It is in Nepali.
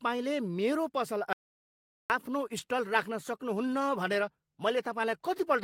तपाईँले मेरो पसल आफ्नो स्टल राख्न सक्नुहुन्न भनेर मैले तपाईँलाई कतिपल्ट